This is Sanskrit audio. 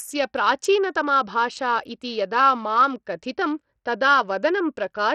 प्राचीनतमा भाषा इति यदा माम् कथितम् तदा वदनं प्रकाशते